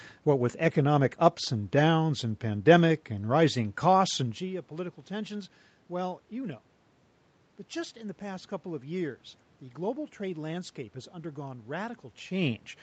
what with economic ups and downs and pandemic and rising costs and geopolitical tensions. Well, you know. But just in the past couple of years, the global trade landscape has undergone radical change,